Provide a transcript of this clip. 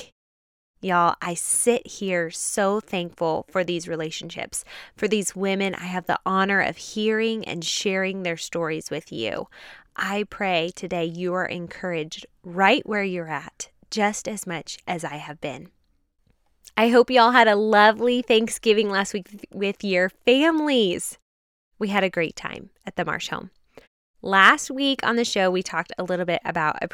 Y'all, I sit here so thankful for these relationships, for these women. I have the honor of hearing and sharing their stories with you. I pray today you are encouraged right where you're at, just as much as I have been. I hope y'all had a lovely Thanksgiving last week with your families. We had a great time at the Marsh home. Last week on the show, we talked a little bit about